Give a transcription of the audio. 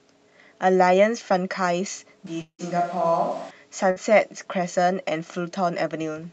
Alliance Francaise De Singapour Sunsets Crescent and Fulton Avenue